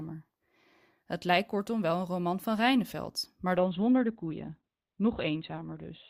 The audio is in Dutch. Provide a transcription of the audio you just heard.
kamer. Het lijkt kortom wel een roman van Reineveld, maar dan zonder de koeien. Nog eenzamer dus.